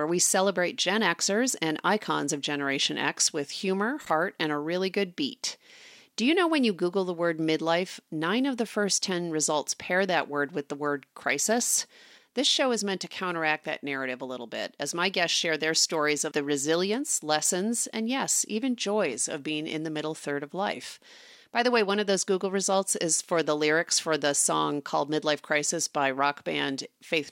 we celebrate Gen Xers and icons of Generation X with humor, heart, and a really good beat. Do you know when you Google the word midlife, nine of the first 10 results pair that word with the word crisis? This show is meant to counteract that narrative a little bit, as my guests share their stories of the resilience, lessons, and yes, even joys of being in the middle third of life. By the way, one of those Google results is for the lyrics for the song called Midlife Crisis by rock band Faith